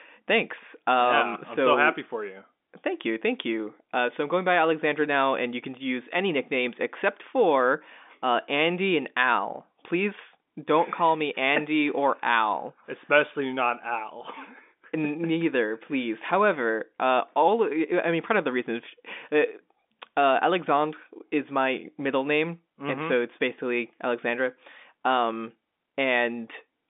thanks. Um, yeah, I'm so, so happy for you. Thank you, thank you. Uh, so I'm going by Alexandra now, and you can use any nicknames except for uh, Andy and Al. Please don't call me Andy or Al. Especially not Al. Neither, please. However, uh, all I mean, part of the reason uh, uh Alexandre is my middle name, mm-hmm. and so it's basically Alexandra. Um, and